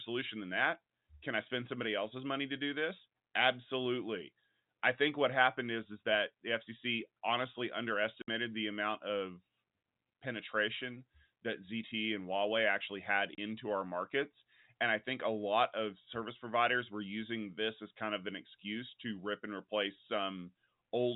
solution than that? can I spend somebody else's money to do this? Absolutely. I think what happened is is that the FCC honestly underestimated the amount of penetration that ZTE and Huawei actually had into our markets. And I think a lot of service providers were using this as kind of an excuse to rip and replace some older